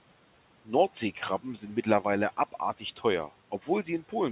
Nordseekrabben sind mittlerweile abartig teuer, obwohl sie in Polen